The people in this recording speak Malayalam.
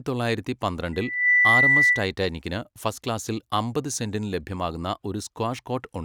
തൊള്ളായിരത്തി പന്ത്രണ്ടിൽ, ആർഎംഎസ് ടൈറ്റാനിക്കിന് ഫസ്റ്റ് ക്ലാസിൽ അമ്പത് സെന്റിന് ലഭ്യമാകുന്ന ഒരു സ്ക്വാഷ് കോട്ട്